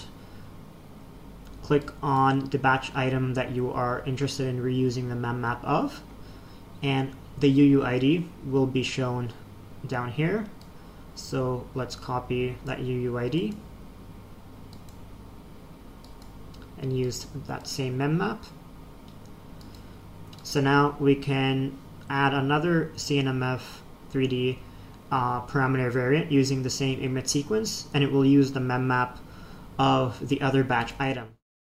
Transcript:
click on the batch item that you are interested in reusing the mem map of, and the UUID will be shown down here. So let's copy that UUID and use that same mem map. So now we can add another CNMF 3D uh, parameter variant using the same emit sequence, and it will use the mem map of the other batch item, which